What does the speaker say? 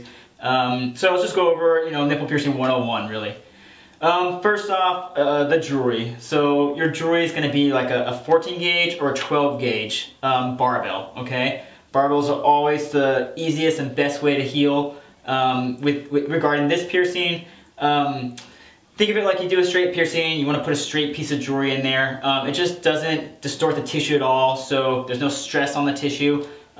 Um, so let's just go over, you know, nipple piercing 101 really. Um, first off, uh, the jewelry. So your jewelry is going to be like a, a, 14 gauge or a 12 gauge um, barbell, okay? Barbells are always the easiest and best way to heal um, with, with, regarding this piercing. Um, think of it like you do a straight piercing. You want to put a straight piece of jewelry in there. Um, it just doesn't distort the tissue at all, so there's no stress on the tissue.